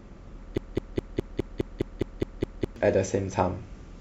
if at the same time